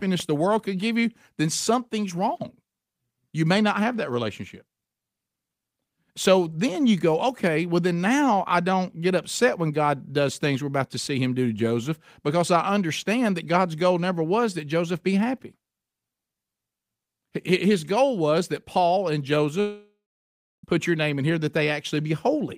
the world could give you, then something's wrong. You may not have that relationship. So then you go, okay, well, then now I don't get upset when God does things we're about to see him do to Joseph because I understand that God's goal never was that Joseph be happy. His goal was that Paul and Joseph put your name in here, that they actually be holy,